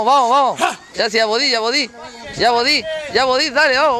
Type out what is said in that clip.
vamos, vamos. Ya, si ya podí, ya podí. Ya podí, ya podí, dale, vamos,